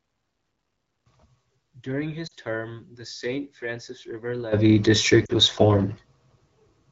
During his term, the Saint Francis River levee district was formed.